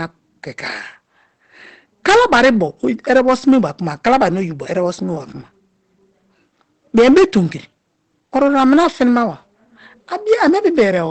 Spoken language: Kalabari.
kikara kalabari bo erebo sime ba kuma, kalabari oyibo erebo sme ba kuma bien be tomi kiri o ara mini fori ma ba abigea a mie penbe erebo